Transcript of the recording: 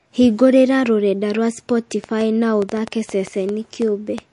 hingũrĩra rũrenda rwa spotify na ũthaake ceceni kĩũmbe